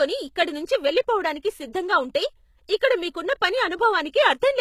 ఇక్కడనుంచి వెళ్లిపోవడానికి సిద్ధంగా ఉంటే, ఇక్కడ మీకున్న పని అనుభవానికి అర్ధం